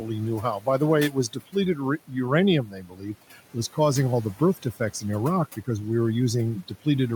knew how. By the way, it was depleted re- uranium, they believe, that was causing all the birth defects in Iraq because we were using depleted